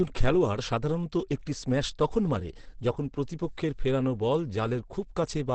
খেলোয়াড় সাধারণত একটি স্ম্যাশ তখন মারে, যখন প্রতিপক্ষের ফেরানো বল জালের খুব কাছে বা